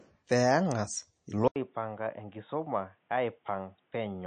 peeng'as ilooipanga enkisuma aipang' penyo